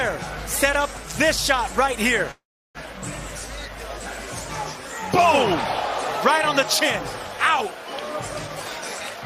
there set up this shot right here. Boom! Right on the chin. Out.